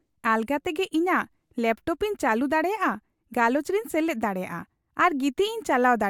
ᱟᱞᱜᱟ ᱛᱮᱜᱮ ᱤᱧᱟᱜ ᱞᱮᱯᱴᱚᱯᱤᱧ ᱪᱟᱹᱞᱩ ᱫᱟᱲᱮᱭᱟᱜᱼᱟ, ᱜᱟᱞᱚᱪ ᱨᱮᱧ ᱥᱮᱞᱮᱫ ᱫᱟᱲᱮᱭᱟᱜᱼᱟ ᱟᱨ ᱜᱤᱛᱤᱡᱤᱧ ᱪᱟᱞᱟᱣ